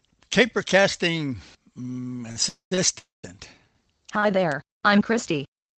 caper casting mm, assistant. Hi there, I'm Christy.